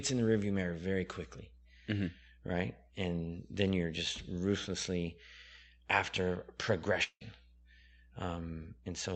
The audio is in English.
gets in the rearview mirror very quickly, mm-hmm. right? And then you're just ruthlessly after progression. Um, and